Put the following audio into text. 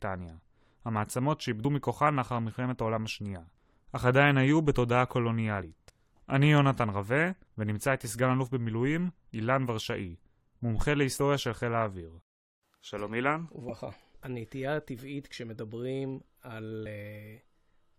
ובריטניה, המעצמות שאיבדו מכוחן לאחר מלחמת העולם השנייה, אך עדיין היו בתודעה קולוניאלית. אני יונתן רווה, ונמצא איתי סגן אלוף במילואים, אילן ורשאי, מומחה להיסטוריה של חיל האוויר. שלום אילן. וברכה. הנטייה הטבעית כשמדברים על uh,